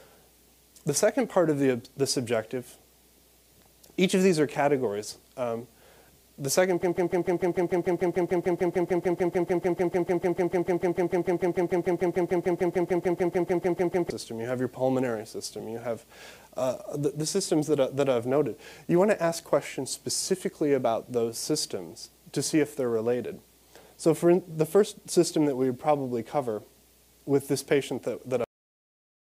The second part of the, the subjective, each of these are categories. Um, the second system, you have your pulmonary system, you have uh, the, the, systems that, I, that I've noted. You want to ask questions specifically about those systems to see if they're related. So, for in, the first system that we would probably cover with this patient that, that